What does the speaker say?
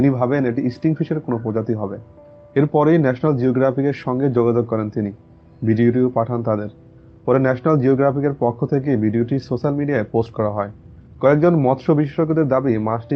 তিনি ভাবেন এটি স্টিং ফিশের কোনো প্রজাতি হবে এরপরেই ন্যাশনাল জিওগ্রাফিকের সঙ্গে যোগাযোগ করেন তিনি ভিডিওটিও পাঠান তাদের পরে ন্যাশনাল জিওগ্রাফিকের পক্ষ থেকে ভিডিওটি সোশ্যাল মিডিয়ায় পোস্ট করা হয় কয়েকজন মৎস্য বিশেষজ্ঞদের দাবি মাছটি